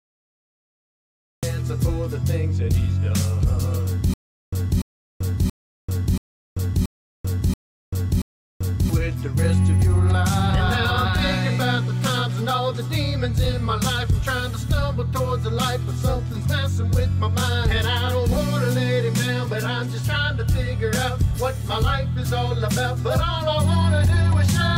answer for the things that he's done. with the rest of your life. And now I'm thinking about the times and all the demons in my life. I'm trying to stumble towards the light, but something's messing with my mind. And I don't want to let it down, but I'm just trying to figure out what my life is all about. But all I want to do is